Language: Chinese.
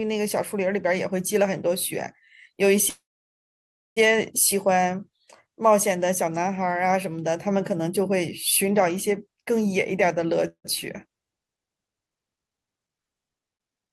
于那个小树林儿里边儿也会积了很多雪。有一些喜欢冒险的小男孩儿啊什么的，他们可能就会寻找一些更野一点儿的乐趣。